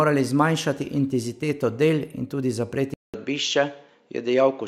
morali zmanjšati intenziteto del in tudi zapreti gradbišče, je dejal